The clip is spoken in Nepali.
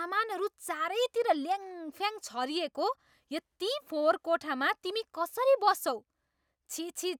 सामानहरू चारैतिर ल्याङफ्याङ छरिएको यति फोहोर कोठामा तिमी कसरी बस्छौ? छिः छिः